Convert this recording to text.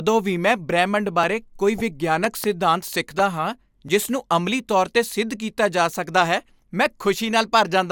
ਜਦੋਂ ਵੀ ਮੈਂ ਬ੍ਰਹਿਮੰਡ ਬਾਰੇ ਕੋਈ ਵਿਗਿਆਨਕ ਸਿਧਾਂਤ ਸਿੱਖਦਾ ਹਾਂ ਜਿਸ ਨੂੰ ਅਮਲੀ ਤੌਰ 'ਤੇ ਸਿੱਧ ਕੀਤਾ ਜਾ ਸਕਦਾ ਹੈ, ਮੈਂ ਖੁਸ਼ੀ ਨਾਲ ਭਰ ਜਾਂਦਾ